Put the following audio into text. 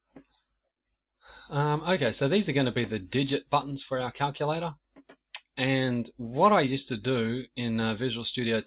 Um, okay, so these are going to be the digit buttons for our calculator. And what I used to do in uh, Visual Studio